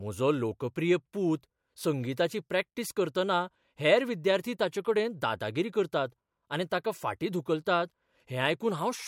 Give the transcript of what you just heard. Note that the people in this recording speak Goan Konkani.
म्हजो लोकप्रिय पूत संगीताची प्रॅक्टीस करतना हेर विद्यार्थी ताचेकडेन दादागिरी करतात आनी ताका फाटीं धुकलतात हें आयकून हांव